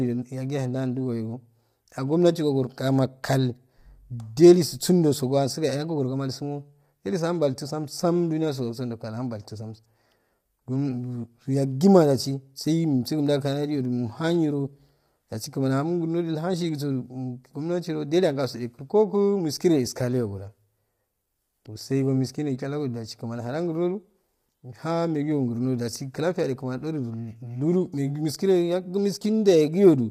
yagiyahe janjngohema agumnati go gorokumakal jalisu sunjo so go ansu gahe ago goroka mulsunwo jaliso ahan baltu sam sam juniya so sunji kal ju ahan bal tu samsam juniya so sunjo kal ju aham bal tu samsam yoguma jasi sai misikun ja kanajio jomhan niro jasi kmani ahamo grneju llhanshiyi gisodu gumnati jo jah ankaso eh kurkoku miskireyo eh llsaleyo godan uru sai go miskire eh chalago jo jasi kmani ahajan arnoju iha megiyo grnoju jasi clakiya eh kmani ajoju uluju megin miskireyo iyagi miskin jayo igiyoju.